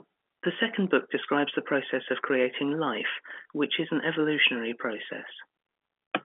The second book describes the process of creating "life", which is an evolutionary process.